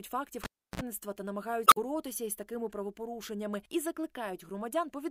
фактів хабарництва та намагаються боротися із такими правопорушеннями і закликають громадян